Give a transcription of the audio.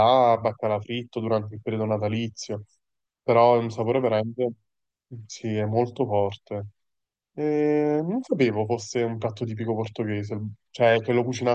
baccalà fritto durante il periodo natalizio, però è un sapore veramente... Sì, è molto forte. E non sapevo fosse un piatto tipico portoghese, cioè che lo